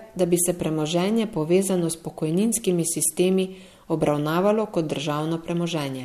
da bi se premoženje povezano s pokojninskimi sistemi obravnavalo kot državno premoženje.